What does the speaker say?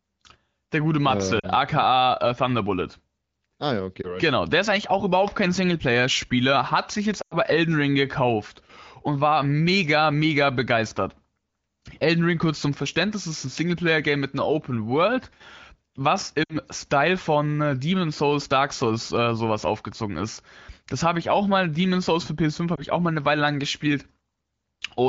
Der gute Matze, ähm. aka äh, Thunderbullet. Ah ja, okay, Genau, der ist eigentlich auch überhaupt kein Singleplayer-Spieler, hat sich jetzt aber Elden Ring gekauft und war mega, mega begeistert. Elden Ring kurz zum Verständnis ist ein Singleplayer-Game mit einer Open World was im Style von äh, Demon Souls, Dark Souls äh, sowas aufgezogen ist. Das habe ich auch mal, Demon Souls für PS5 habe ich auch mal eine Weile lang gespielt. Und